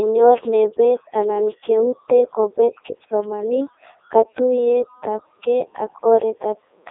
nebet anan keutee kobet kipsomanink katuyetabke ak oretab